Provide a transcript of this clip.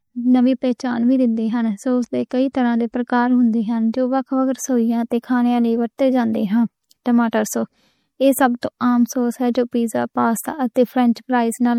نویں پہچان وی دیندیاں ہن۔ سوس دے کئی طرحاں دے پرکار ہندے ہن۔ جو وکھ وکھ رسوئیاں دے کھانیاں ’چ ورتے جاندے ہن۔ ٹماٹو سوس ایہ سب توں عام سوس ہے۔ جو پیزا، پاسٹا تے فرنچ فرائز دے نال